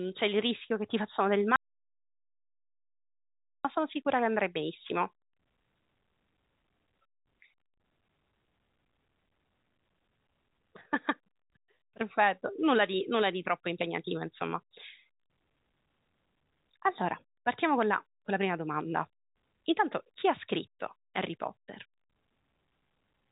c'è il rischio che ti facciano del ma sono sicura che andrai benissimo. Perfetto, nulla di, nulla di troppo impegnativo, insomma. Allora, partiamo con la, con la prima domanda. Intanto, chi ha scritto Harry Potter?